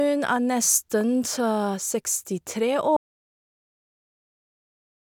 Hun er nesten t sekstitre år